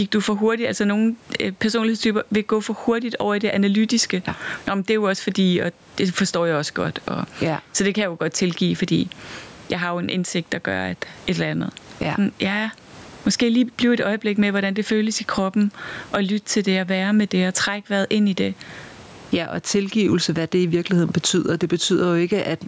gik du for hurtigt? Altså nogle øh, personlighedstyper vil gå for hurtigt over i det analytiske. Ja. Nå, men det er jo også fordi, og det forstår jeg også godt. Og, ja. Så det kan jeg jo godt tilgive, fordi jeg har jo en indsigt, der gør et, et eller andet. Ja. Sådan, ja, måske lige blive et øjeblik med, hvordan det føles i kroppen, og lytte til det, og være med det, og trække vejret ind i det. Ja, og tilgivelse, hvad det i virkeligheden betyder. Det betyder jo ikke, at